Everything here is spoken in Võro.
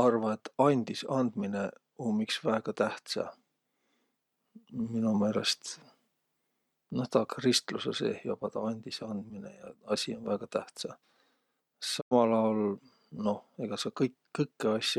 arva, et andisandminõ um iks väega tähtsä. Mino meelest, noh taa kristlusõ seeh joba taa andisandminõ ja asi um väega tähtsä. Samal aol, noh, egaq sa kõik- kõkkõ asja